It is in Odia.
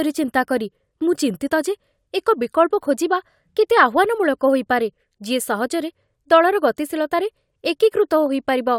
ଚିନ୍ତା କରି, ମୁଁ ଚିନ୍ତିତ ଯେ ଏକ ବିକଳ୍ପ ଖୋଜିବା କେତେ ଆହ୍ୱାନମୂଳକ ହୋଇପାରେ, ଯିଏ ସହଜରେ ଦଳର ଗତିଶୀଳତାରେ ଏକୀକୃତ ହୋଇପାରିବ